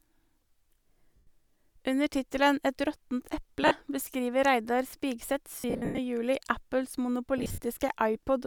Under tittelen "Et råttent eple" beskriver Reidar Spigseth 7. juli Apples monopolistiske iPod-